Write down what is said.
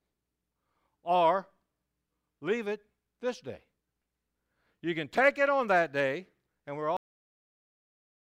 or leave it this day. You can take it on that day, and we're all